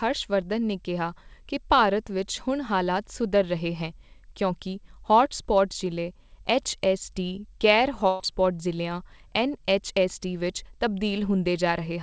ਹਰਸ਼ ਵਰਧਨ ਨੇ ਕਿਹਾ ਕੀ ਭਾਰਤ ਵਿੱਚ ਹੁਣ ਹਾਲਤ ਸੁਧਰ ਰਹੀ ਹੈ ਕਿਉਂਕਿ ਹੌਟ ਸਪੌਟ ਜ਼ਿਲ੍ਹੇ ਐੱਚਐੱਸਡੀ ਹੁਣ ਗ਼ੈਰ ਹੌਟ ਸਪੌਟ ਜ਼ਿਲ੍ਹਿਆਂ ਐੱਨਐੱਚਐੱਸਡੀ ਵਿੱਚ ਤਬਦੀਲ ਹੁੰਦੇ ਜਾ ਰਹੇ